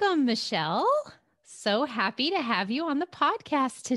Michelle. So happy to have you on the podcast